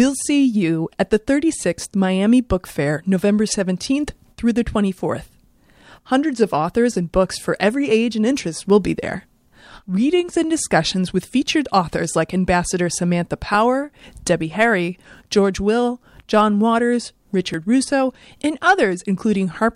We'll see you at the 36th Miami Book Fair, November 17th through the 24th. Hundreds of authors and books for every age and interest will be there. Readings and discussions with featured authors like Ambassador Samantha Power, Debbie Harry, George Will, John Waters, Richard Russo, and others, including Harper's